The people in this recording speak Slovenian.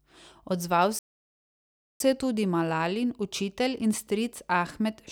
Odzval se je tudi Malalin učitelj in stric Ahmed